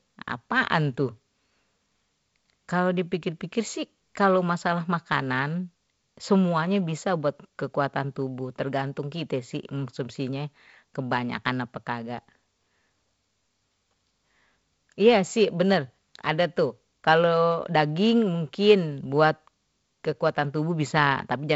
apaan tuh kalau dipikir-pikir sih kalau masalah makanan semuanya bisa buat kekuatan tubuh tergantung kite sih mengkonsumsinya kebanyakan apa kagak, iya sih bener ada tuh kalau daging mungkin buat kekuatan tubuh bisa tapi